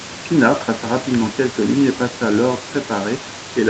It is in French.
Pinard traça rapidement quelques lignes et passa l'ordre préparé et la